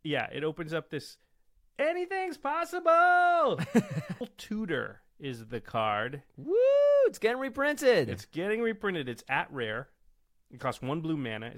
yeah, it opens up this anything's possible. tutor is the card. Woo! It's getting reprinted. It's getting reprinted. It's at rare. It costs one blue mana. It